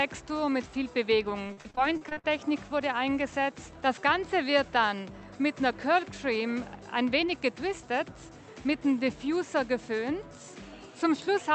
Textur, mit viel Bewegung. Die Point Cut Technik wurde eingesetzt. Das Ganze wird dann mit einer Curl Cream ein wenig getwistet, mit einem Diffuser geföhnt. Zum Schluss